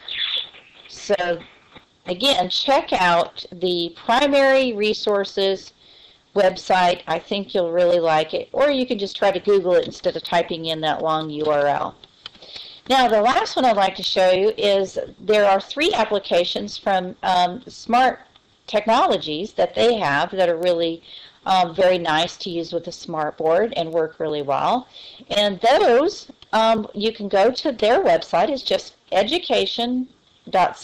So again, check out the primary resources website. I think you'll really like it. Or you can just try to Google it instead of typing in that long URL. Now, the last one I'd like to show you is there are three applications from um, smart technologies that they have that are really um, very nice to use with a smart board and work really well. And those, um, you can go to their website. It's just education.smarttech.com.